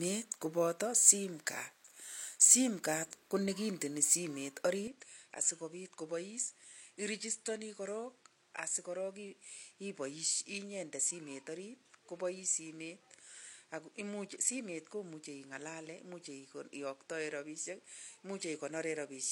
kobota simcard simcard ko nekindeni simet oritasikobit kobois. Irigistani kora ak asikoraak nyende simet orit kobois. Simet ak simet imuche ing'alale much iyoktae robishek imuch ikonoree